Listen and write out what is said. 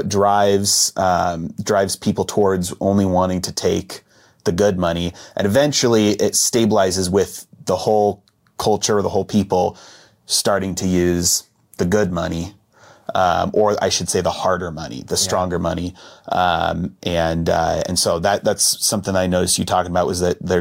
it drives, um, drives people towards only wanting to take the good money. And eventually it stabilizes with the whole culture, the whole people starting to use the good money, um, or I should say the harder money, the stronger yeah. money. Um, and uh, and so that that's something I noticed you talking about was that there's